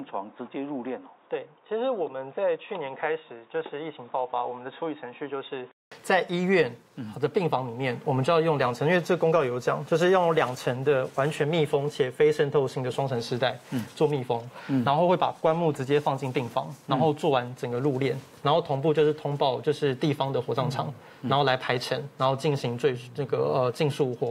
床直接入殓哦。对，其实我们在去年开始，就是疫情爆发，我们的处理程序就是在医院。好的，病房里面我们就要用两层，因为这公告有讲，就是用两层的完全密封且非渗透性的双层丝带做密封，然后会把棺木直接放进病房，然后做完整个入殓，然后同步就是通报就是地方的火葬场，然后来排程，然后进行最那个呃尽数火